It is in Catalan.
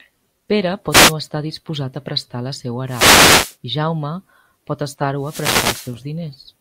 Pere pot no estar disposat a prestar la seua arada, i Jaume pot estar-ho a prestar els seus diners.